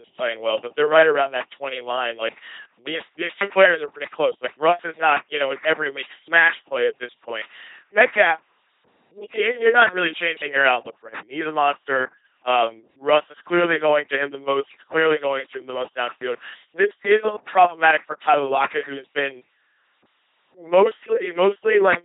is playing well, but they're right around that 20 line. Like these these two players are pretty close. Like Russ is not, you know, an every week smash play at this point. Metcalf, you're not really changing your outlook for him. He's a monster. Um, Russ is clearly going to him the most. He's clearly going to him the most downfield. This is problematic for Tyler Lockett, who's been – mostly mostly like